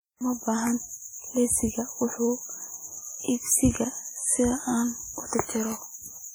Uma baahni liiska wax iibsiga si aan u tirtiro